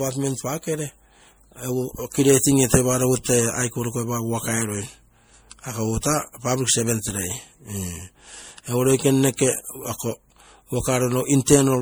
department pakere egu creating etoipagu egu waka erui. Ako egu taa public servant rei, egu roikene noke